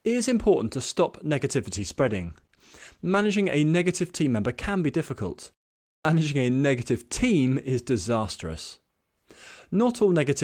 is important to stop negativity spreading. Managing a negative team member can be difficult. Managing a negative team is disastrous. Not all negativity